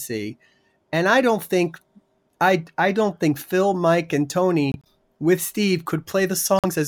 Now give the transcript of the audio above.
see. And I don't think I I don't think Phil, Mike, and Tony with Steve could play the songs as